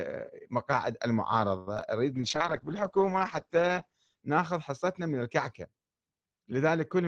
بمقاعد آه، المعارضة اريد نشارك بالحكومة حتى ناخذ حصتنا من الكعكة لذلك كلهم